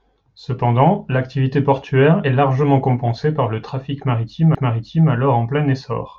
Cependant, l'activité portuaire est largement compensée par le trafic maritime alors en plein essor.